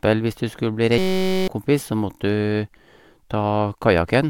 hvis du skulle bli reddet kompis, så måtte du ta kajaken...